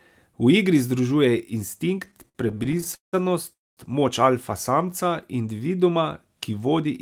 V igri združuje instinkt, prebrisanost, moč alfa samca, individuuma, ki vodi